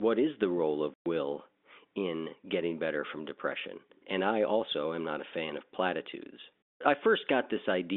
what is the role of will in getting better from depression? And I also am not a fan of platitudes. I first got this idea